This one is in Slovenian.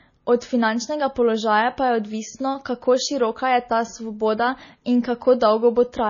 Od finančnega položaja pa je odvisno, kako široka je ta svoboda in kako dolgo bo